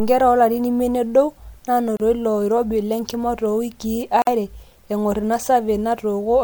inkera oolarin imiet nedou naanoto ilo oirobi lenkima toowikii are eng'or ina survey natooko